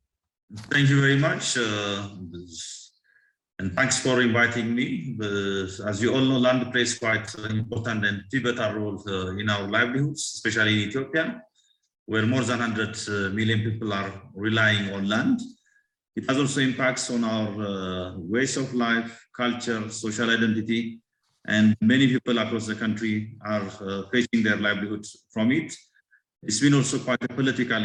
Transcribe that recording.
Thank you very much. Uh, and thanks for inviting me. Uh, as you all know, land plays quite uh, important and pivotal role uh, in our livelihoods, especially in Ethiopia where more than 100 uh, million people are relying on land. It has also impacts on our uh, ways of life, culture, social identity, and many people across the country are uh, facing their livelihoods from it. It's been also quite a political